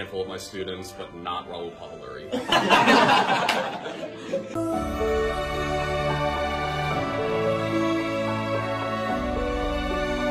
handful of my students, but not Raul Puddlery.